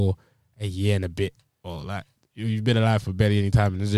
a year and a bit, or like you've been alive for barely any time, and they're